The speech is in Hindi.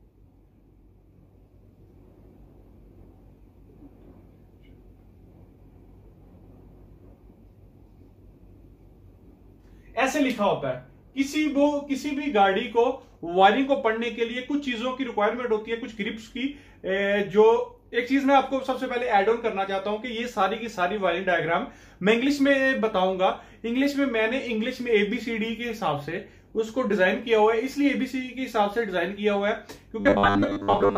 ऐसे लिखा होता है किसी वो किसी भी गाड़ी को वायरिंग को पढ़ने के लिए कुछ चीजों की रिक्वायरमेंट होती है कुछ ग्रिप्स की जो एक चीज मैं आपको सबसे पहले एड ऑन करना चाहता हूं कि ये सारी की सारी वायरिंग डायग्राम मैं इंग्लिश में बताऊंगा इंग्लिश में मैंने इंग्लिश में एबीसीडी के हिसाब से उसको डिजाइन किया हुआ है इसलिए एबीसीडी के हिसाब से डिजाइन किया हुआ है क्योंकि बाद में कोई प्रॉब्लम ना